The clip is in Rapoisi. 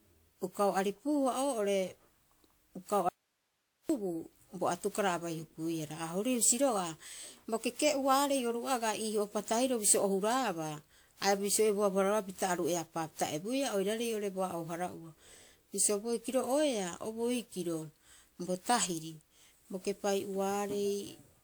uka o aripuhua oo'ore uka o hukubuu, bo atukara abai hukuihara ha hori husi roga'a, bo keke'uaarei oru agaa ii ohopa tahiroo bisio o huraabaa, a bisio ebuabohara roga'a bisio aru eapaapita ebuia oiraarei oo'ore boa'oo- hara'ua. Bisio boikiro'oeaa o boikiro. Bo tahiri bo kepai'uaarei